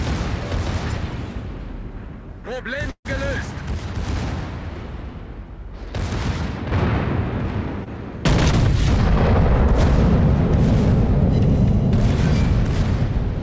Problem gelöst.